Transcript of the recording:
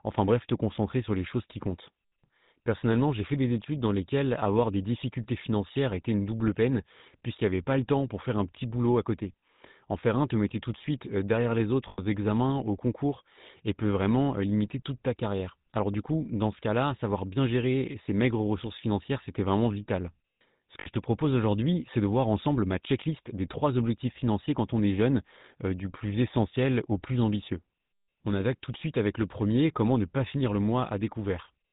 enfin bref, te concentrer sur les choses qui comptent. Personnellement, j'ai fait des études dans lesquelles avoir des difficultés financières était une double peine, puisqu'il n'y avait pas le temps pour faire un petit boulot à côté. En faire un te mettait tout de suite euh, derrière les autres examens, aux concours, et peut vraiment euh, limiter toute ta carrière. Alors du coup, dans ce cas-là, savoir bien gérer ses maigres ressources financières, c'était vraiment vital. Ce que je te propose aujourd'hui, c'est de voir ensemble ma checklist des trois objectifs financiers quand on est jeune, euh, du plus essentiel au plus ambitieux. On attaque tout de suite avec le premier, comment ne pas finir le mois à découvert